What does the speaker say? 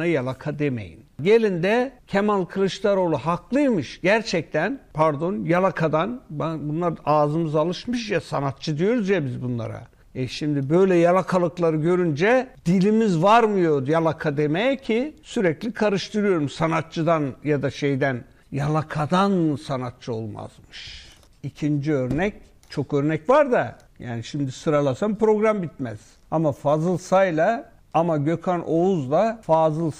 yalaka demeyin. Gelin de Kemal Kılıçdaroğlu haklıymış. Gerçekten pardon yalakadan bunlar ağzımız alışmış ya sanatçı diyoruz ya biz bunlara. E şimdi böyle yalakalıkları görünce dilimiz varmıyor yalaka demeye ki sürekli karıştırıyorum sanatçıdan ya da şeyden yalakadan sanatçı olmazmış. İkinci örnek çok örnek var da yani şimdi sıralasam program bitmez. Ama Fazıl Say'la ama Gökhan Oğuz'la Fazıl